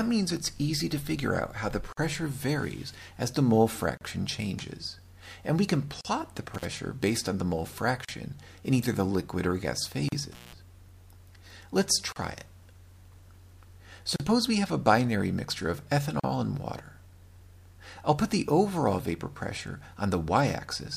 means it's easy to figure out how the pressure varies as the mole fraction changes. And we can plot the pressure based on the mole fraction in either the liquid or gas phases. Let's try it. Suppose we have a binary mixture of ethanol and water. I'll put the overall vapor pressure on the y-axis